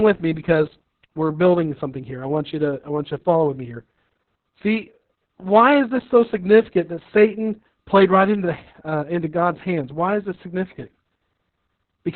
with me because we're building something here. I want you to I want you to follow with me here. See, why is this so significant that Satan played right into the, uh, into God's hands? Why is this significant?